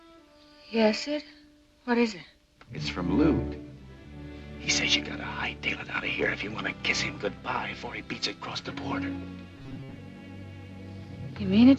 Yes, it? What is it? It's from Lewt. He says you gotta hightail it out of here if you want to kiss him goodbye before he beats it across the border. You mean it,